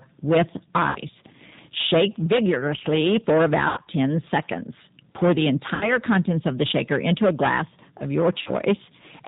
with ice. Shake vigorously for about 10 seconds. Pour the entire contents of the shaker into a glass of your choice